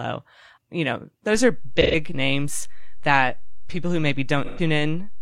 low. You know, those are big names that people who maybe don't tune in